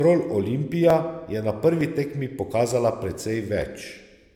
Olimpija je na prvi tekmi pokazala precej več.